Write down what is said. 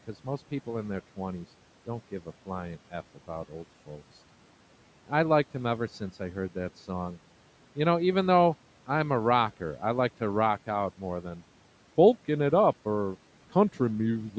because most people in their 20s don't give a flying F about old folks. I liked him ever since I heard that song. You know, even though I'm a rocker, I like to rock out more than folking it up or country music.